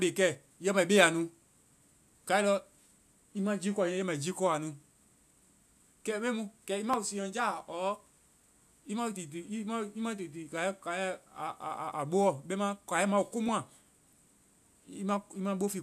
be kɛ. I yɔ, mɛ beya nu. Kaiɛ lɔ, ii ma jiikɔ niiɛ. Ii lɔ, mɛ jjkɔa nu. Kɛ me mu? Kɛ i ma wo siinyɔjaa. ɔɔ ii ma wo i to tii ma wo ii to tii kaiɛ, a boɔ. Bɛma kaiɛ ma wo komu a, ii ma bo fi